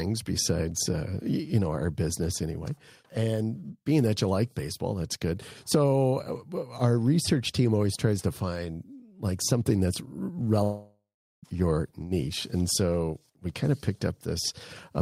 things besides uh, you know our business anyway and being that you like baseball that's good so uh, our research team always tries to find like something that's relative your niche and so we kind of picked up this